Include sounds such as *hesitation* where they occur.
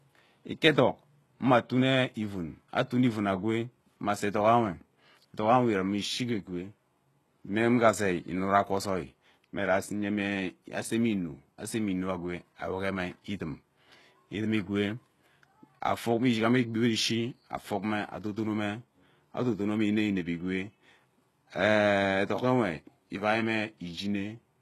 ike edu nwe toon ee vunn atoone iuun agwee me ase eduk anwe eduk anwe irem ishiga igwee mme zuna nge zei nwura zuma ke ozoi mme ra asu *hesitation* aseme inu eseem inu, agwee awege arome idum, idumi igwee *hesitation* ighama egbi we ishi afog me adodome adodo nome inevi inep agwee eee eduk ewe ivai mm igine